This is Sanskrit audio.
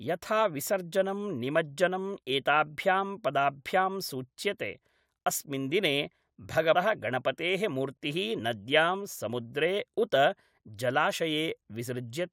यथा विसर्जनं निमज्जनम् एताभ्यां पदाभ्यां सूच्यते, अस्मिन् दिने भगवतः गणपतेः मूर्तिः नद्यां, समुद्रे, उत जलाशये विसृज्यते।